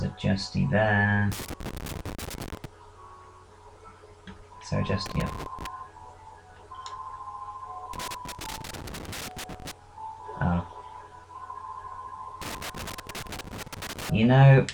a Justy there. Is there a Justy up You know,